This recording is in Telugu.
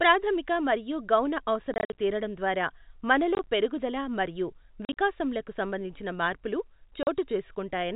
ప్రాధమిక మరియు గౌణ అవసరాలు తీరడం ద్వారా మనలో పెరుగుదల మరియు వికాసంలకు సంబంధించిన మార్పులు చోటు చేసుకుంటాయని